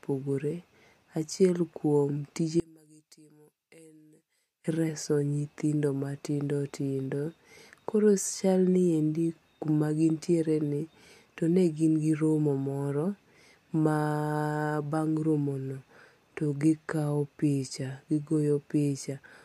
opogore achie kuom tije ma gitimo en reso nyithindo matindo tindo, koro chal ni endi kuma gintiereni chal ni gin gi romo moro ma bang' romono to gikawo picha, gigoyo picha